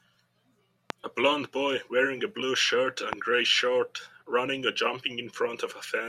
a blond boy wearing a blue shirt and gray short running or jumping in front of a fence